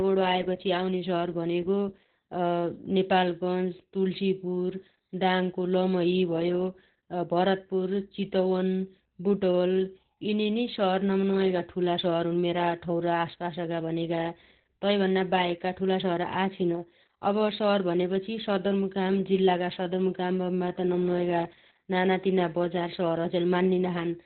ओणो आएपछि आउने शहर भनेगो नेपालगञ्ज, तुल्सीपुर, दाङको लमही भयो भरतपुर, चितवन, बुटवल यिनीयिनी शहर नम्नमाइगा ठुला शहरहरु हुन् मेरा ठौर आसपासगा भनेगा । तैभन्नाबाहेकका ठुला शहर आछिन । अब शहर भनेपछि सदरमुकाम जिल्लागा सदरमुकामम्बा त नम्नमाइगा नानातिना बजार शहर अचेल मान्निनाछन्